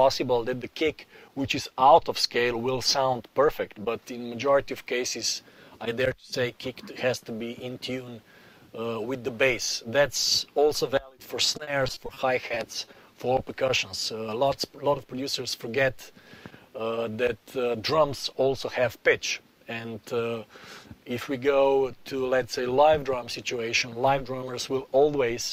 possible that the kick which is out of scale will sound perfect, but in majority of cases, I dare to say kick has to be in tune uh, with the bass. That's also valid for snares, for hi hats, for percussions. Uh, lots, a lot of producers forget uh, that uh, drums also have pitch. And uh, if we go to, let's say, live drum situation, live drummers will always